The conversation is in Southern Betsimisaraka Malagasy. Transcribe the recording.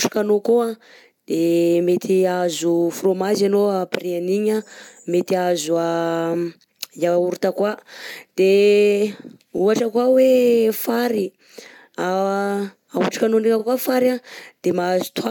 anao akao an de mety ahazo fromage anao après an'igny, mety ahazo yaourt koà, de ohatra koà hoe fary ahotrika anao ndreka koà fary de mahazo toaka